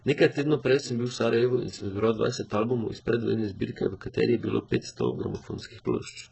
Nekaj tednov prej sem bil v Sarajevu in sem izbral dvajset albumov iz predvojne zbirke, v kateri je bilo petsto gramofonskih plošč.